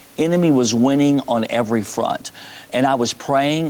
enemy was winning on every front. And I was praying